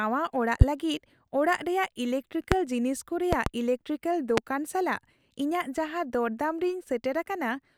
ᱱᱟᱶᱟ ᱚᱲᱟᱜ ᱞᱟᱹᱜᱤᱫ ᱚᱲᱟᱜ ᱨᱮᱭᱟᱜ ᱤᱞᱮᱠᱴᱤᱠᱮᱹᱞ ᱡᱤᱱᱤᱥ ᱠᱚ ᱨᱮᱭᱟᱜ ᱤᱞᱮᱠᱴᱨᱤᱠᱮᱹᱞ ᱫᱳᱠᱟᱱ ᱥᱟᱞᱟᱜ ᱤᱧᱟᱹᱜ ᱡᱟᱦᱟᱸ ᱫᱚᱨᱫᱟᱢ ᱨᱤᱧ ᱥᱮᱴᱮᱨ ᱟᱠᱟᱱᱟ,